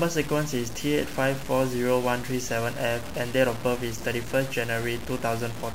Sequence is T eight five four zero one three seven F and date of birth is thirty first January two thousand